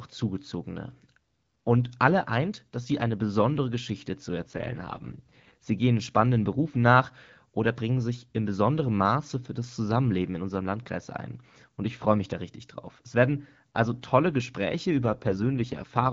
auch Zugezogene. Und alle eint, dass sie eine besondere Geschichte zu erzählen haben. Sie gehen spannenden Berufen nach oder bringen sich in besonderem Maße für das Zusammenleben in unserem Landkreis ein. Und ich freue mich da richtig drauf. Es werden also tolle Gespräche über persönliche